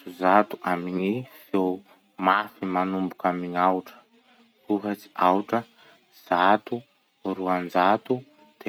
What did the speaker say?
kizatozato amy gny feo mafy manomboky amy gn'aotra. Ohatsy: aotra, zato, roanjato,